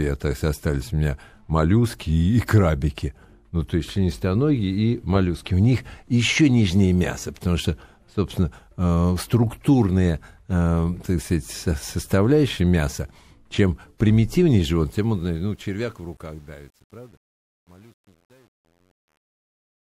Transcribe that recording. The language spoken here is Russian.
я так остались у меня моллюски и, и крабики. Ну, то есть членистоногие и моллюски. У них еще нижнее мясо, потому что, собственно, э, структурные, э, так сказать, составляющие мяса, чем примитивнее живот, тем он, ну, червяк в руках давится, правда? Моллюск уже давится, но не так